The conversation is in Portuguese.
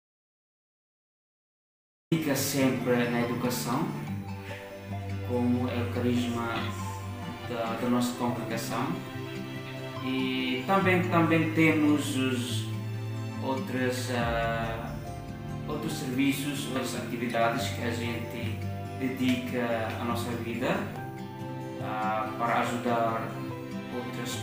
dedica sempre na educação, como é o carisma da, da nossa congregação. E também, também temos os uh, outros serviços, outras atividades que a gente dedica a nossa vida uh, para ajudar outras